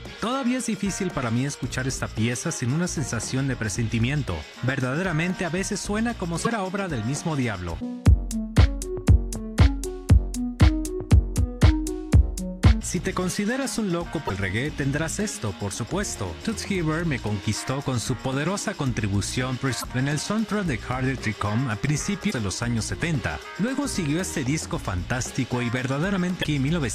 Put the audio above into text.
Todavía es difícil para mí escuchar esta pieza sin una sensación de presentimiento. Verdaderamente a veces suena como fuera obra del mismo diablo. Si te consideras un loco por el reggae, tendrás esto, por supuesto. Toots Heaver me conquistó con su poderosa contribución Precious en el soundtrack de Harder Tricom a principios de los años 70. Luego siguió este disco fantástico y verdaderamente funky